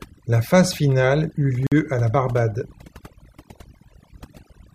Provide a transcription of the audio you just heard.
La phase finale eu lieu à la Barbade.